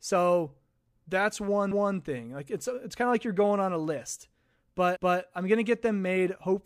So that's one thing. Like it's it's kind of like you're going on a list. But I'm going to get them made hopefully